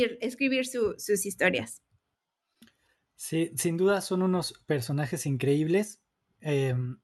escribir sus historias. Sí, sin duda son unos personajes increíbles. Em,